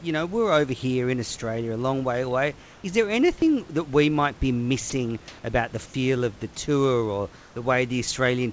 you know, we're over here in Australia, a long way away. Is there anything that we might be missing about the feel of the tour or the way the Australian